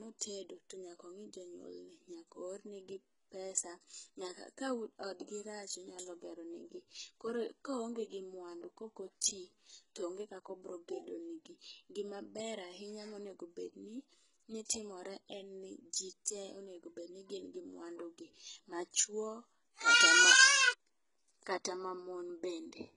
notedo onego ng'i jonyuol gi oor ne gi pesa. Ka odgi rach onyalo gero ne gi koonge gi mwandu kok otii toonge kako bro gedo ne gi. Gimaber ahinya monego bed ni timore en ni jii tee onego bed ni gin gi mwadu gi machuo kata ma mon bende.